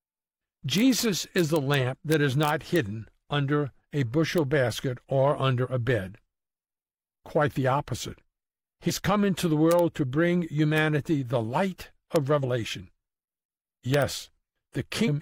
Jesus is the lamp that is not hidden under a bushel basket or under a bed. Quite the opposite. He has come into the world to bring humanity the light of revelation, Yes, the kingdom